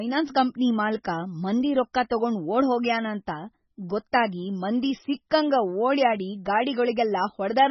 Finance company ಮಾಲಕ ಮಂದಿ ರೊಕ್ಕಾ ತೊಗೊಂಡ್‌ ಓಡ್‌ಹೋಗ್ಯಾನ ಅಂತ ಗೊತ್ತಾಗಿ ಮಂದಿ ಸಿಕ್ಕಂಗ ಓಡ್ಯಾಡಿ ಗಾಡಿಗೊಳಿಗೆಲ್ಲಾ ಹೊಡದಾರಂತ.